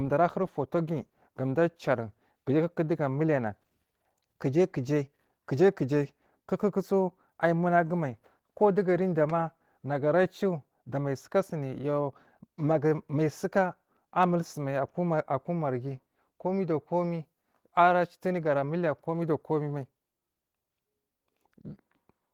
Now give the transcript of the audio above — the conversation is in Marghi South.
dowu ara huri futuwogu ga dowo a carin kujai kuku dugu a miliya na kujai ku jai kukusu ayi munagu mai kudugu ara diyya ma nagu ara cuwo da mai sukasuni magu mai suka a mul sumai a mul su mai aku marghi komi da komi ara citiri gara miliya komi da komai mai